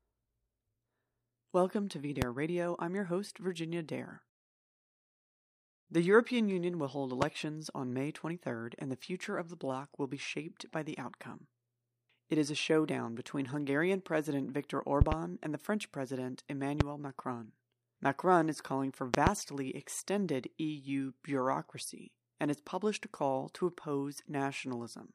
Welcome to VDare Radio. I'm your host, Virginia Dare. The European Union will hold elections on May 23rd, and the future of the bloc will be shaped by the outcome. It is a showdown between Hungarian President Viktor Orban and the French President Emmanuel Macron. Macron is calling for vastly extended EU bureaucracy and has published a call to oppose nationalism.